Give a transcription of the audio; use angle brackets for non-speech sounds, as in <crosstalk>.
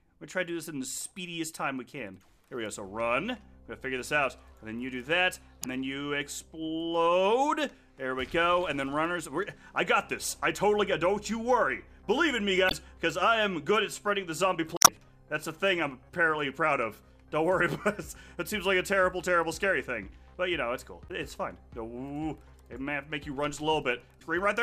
We're gonna try to do this in the speediest time we can. Here we go, so run. We're gonna figure this out. And then you do that, and then you explode. There we go, and then runners. I got this. I totally got, don't you worry. Believe in me, guys, because I am good at spreading the zombie plague. That's a thing I'm apparently proud of. Don't worry <laughs> about it. It seems like a terrible, terrible, scary thing. But, you know, it's cool. It's fine. it may make you run just a little bit. scream right